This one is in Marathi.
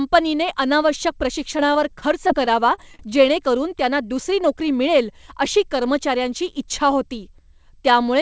कंपनीने अनावश्यक प्रशिक्षणावर खर्च करावा, जेणेकरून त्यांना दुसरी नोकरी मिळेल अशी कर्मचाऱ्यांची इच्छा होती, यामुळे